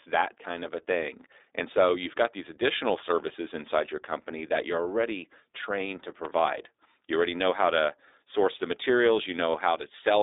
that kind of a thing. And so you've got these additional services inside your company that you're already trained to provide. You already know how to source the materials, you know how to sell